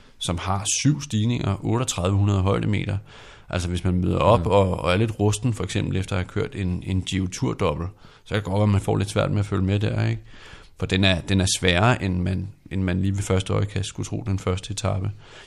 som har syv stigninger, 3800 højdemeter. Altså hvis man møder op ja. og, og er lidt rusten, for eksempel efter at have kørt en, en Gio Tour dobbelt, så kan det godt være, at man får lidt svært med at følge med der, ikke? For den er, den er sværere, end man, end man lige ved første øjekast skulle tro den første etape.